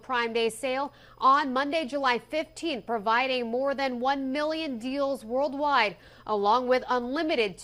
Prime Day sale on Monday, July 15th, providing more than 1 million deals worldwide, along with unlimited